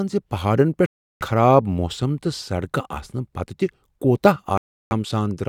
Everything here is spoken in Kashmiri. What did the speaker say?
ز پہاڈن پیٹھ خراب موسم تہٕ سڑکہٕ آسنہٕ پتہٕ تہ کوتاہ آرام سان